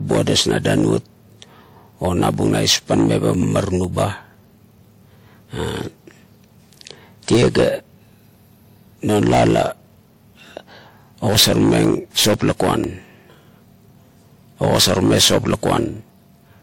ba adas na danout o nabung na espan ba mamaranu ba "ur" tie ga non ga la, la, ogosarmeng sop lakuan, ogosarmeng sop lakuan.